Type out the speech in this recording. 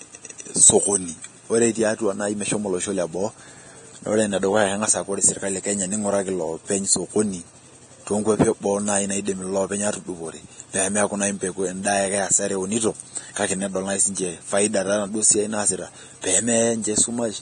sokoni. ore tiatua olosho le boo, ore ene dukuya keng'as aaku ore sirkali edukuya, ninguraki olosho le boo. nininhuraki iloopenye sokoni, too nkuapi eboo naidim iloopeny atudupore. pee meekure naji edaa ake asara eunoto, peetum faida osiaitin naasita pee meya ninche esumash